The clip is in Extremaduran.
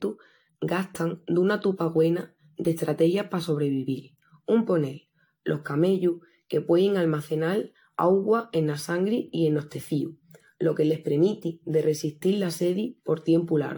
gastan duna tupa güena d'estrategias pa sobrevivil. Un ponel, los camellus, que puein almacenal augua ena sangri i enos tecíus, lo que les premiti de ressestil la sedi por tiempu largu.